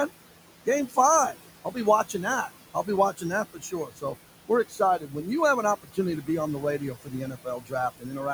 Game five. I'll be watching that. I'll be watching that for sure. So we're excited. When you have an opportunity to be on the radio for the NFL draft and interact